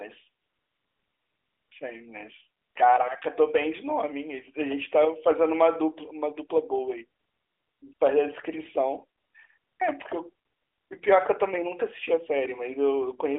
Shameless. Caraca, tô bem de nome, hein? A gente tá fazendo uma dupla, uma dupla boa aí. Fazer a descrição. É, porque eu, e pior que eu também nunca assisti a série, mas eu, eu conheço